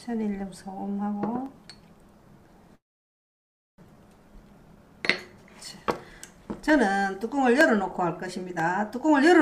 천일염 소금하고 저는 뚜껑을 열어놓고 할 것입니다. 뚜껑을